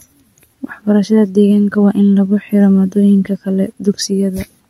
Waxbarashada deegaanka waa in lagu xiro maadooyin kale dugsiyada.